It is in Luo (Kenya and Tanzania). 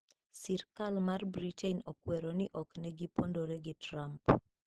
Sirkal mar Britain okwero ni ok ne gipondore gi Trump